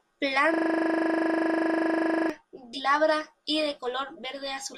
Planta alta, glabra y de color verde